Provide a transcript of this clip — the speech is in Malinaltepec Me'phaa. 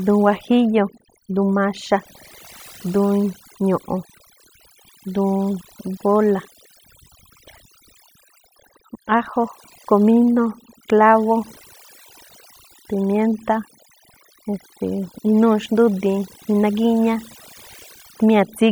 Duun huajillo, duun maxa, duun ño̱ꞌo̱n, duun bola. ajo, comino, clavo, pimienta, inúu xndúdiin, iná gíñá, míña̱